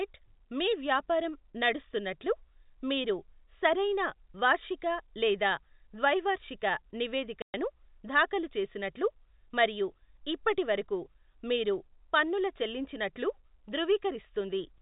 మీ వ్యాపారం నడుస్తున్నట్లు, మీరు సరైన వార్షిక లేదా ద్వైవార్షిక నివేదికలను దాఖలు చేసినట్లు, మరియు ఇప్పటివరకు మీరు పన్నుల చెల్లించినట్లు ధృవీకరిస్తుంది.